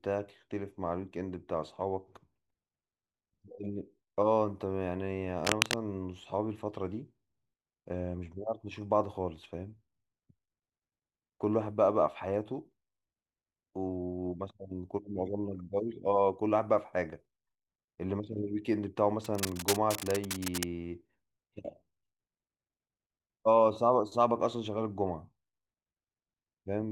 بتاعك يختلف مع الويك اند بتاع اصحابك لأن- اه انت يعني انا مثلا اصحابي الفترة دي آه، مش بنعرف نشوف بعض خالص فاهم كل واحد بقى بقى في حياته ومثلا كل معظمنا اتجوز اه كل واحد بقى في حاجة اللي مثلا الويك اند بتاعه مثلا الجمعة تلاقي اه صعب صعبك اصلا شغال الجمعة فاهم